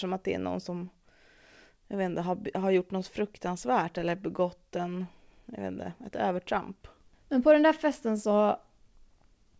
som att det är någon som, jag vet inte, har, har gjort något fruktansvärt eller begått en, jag vet inte, ett övertramp. Men på den där festen så,